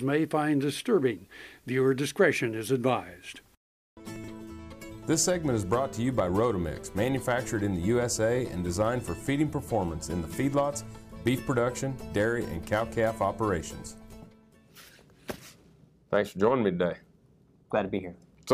may find disturbing. Viewer discretion is advised. This segment is brought to you by Rotomix, manufactured in the USA and designed for feeding performance in the feedlots, beef production, dairy, and cow-calf operations. Thanks for joining me today. Glad to be here. It's